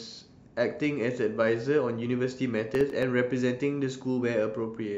acting as adviser on university matters and representing the school where appropriate